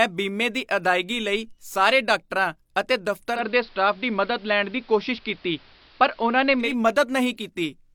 ਬੀਮੇ ਦੀ ਅਦਾਇਗੀ ਲਈ ਸਾਰੇ ਡਾਕਟਰਾਂ ਅਤੇ ਦਫ਼ਤਰ ਦੇ ਸਟਾਫ ਦੀ ਮਦਦ ਲੈਣ ਦੀ ਕੋਸ਼ਿਸ਼ ਕੀਤੀ। ਪਰ ਉਨ੍ਹਾਂ ਨੇ ਮੇਰੀ ਮਦਦ ਨਹੀਂ ਕੀਤੀ।